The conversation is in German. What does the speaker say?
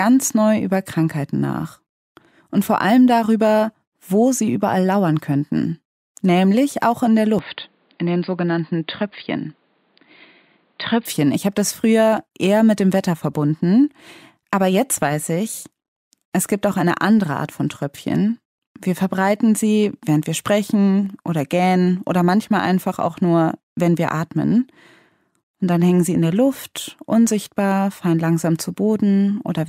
ganz neu über Krankheiten nach. Und vor allem darüber, wo sie überall lauern könnten. Nämlich auch in der Luft, in den sogenannten Tröpfchen. Tröpfchen, ich habe das früher eher mit dem Wetter verbunden, aber jetzt weiß ich, es gibt auch eine andere Art von Tröpfchen, wir verbreiten sie, während wir sprechen oder gähnen oder manchmal einfach auch nur, wenn wir atmen. Und dann hängen sie in der Luft, unsichtbar, fallen langsam zu Boden oder